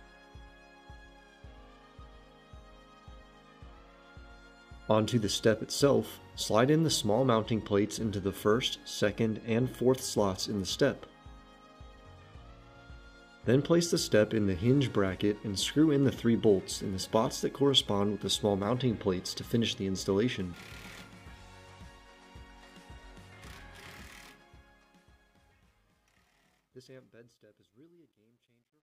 Onto the step itself, slide in the small mounting plates into the first, second, and fourth slots in the step. Then place the step in the hinge bracket and screw in the three bolts in the spots that correspond with the small mounting plates to finish the installation. This amp bed step is really a game changer